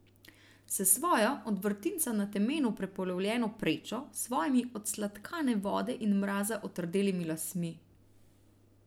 S svojo, od vrtinca na temenu prepolovljeno prečo, svojimi od sladkane vode in mraza otrdelimi lasmi.